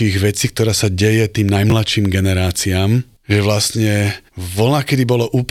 vecí, ktorá sa deje tým najmladším generáciám, že vlastne voľa, kedy bolo